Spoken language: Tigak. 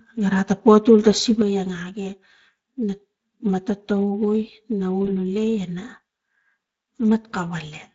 gara ta potul ta siva ia ngage na mata to ugui na ulune ena mat kaval le.